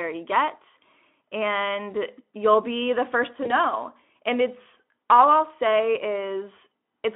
yet. And you'll be the first to know. And it's all I'll say is it's